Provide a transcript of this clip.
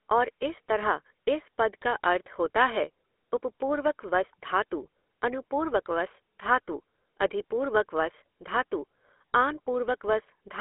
और इस तरह इस पद का अर्थ होता है उपपूर्वकवस धातु अनुपूर्वकवस धातु अधिपूर्वकवस धातु आनपूर्वकवस्